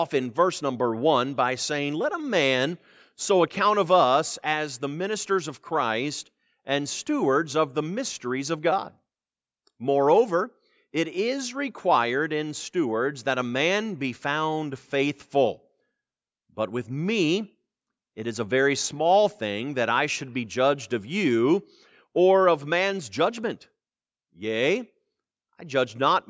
in verse number one by saying, Let a man so account of us as the ministers of Christ and stewards of the mysteries of God. Moreover, it is required in stewards that a man be found faithful. But with me, it is a very small thing that I should be judged of you or of man's judgment. Yea, I judge not